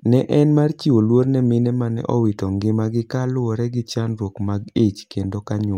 Ne en mar chiwo luor ne mine mane owito ng'ima gi kaluwore gi chandruok mag ich kendo kanyuol.